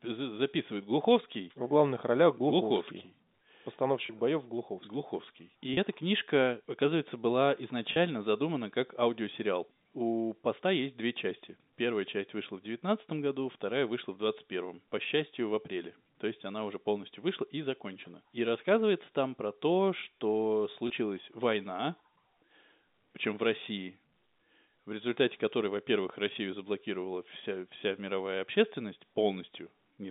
записывает Глуховский. В главных ролях Глуховский. Глуховский. Постановщик боев Глуховский. Глуховский. И эта книжка, оказывается, была изначально задумана как аудиосериал. У поста есть две части. Первая часть вышла в 2019 году, вторая вышла в 2021. По счастью, в апреле. То есть она уже полностью вышла и закончена. И рассказывается там про то, что случилась война, причем в России, в результате которой, во-первых, Россию заблокировала вся, вся мировая общественность полностью, не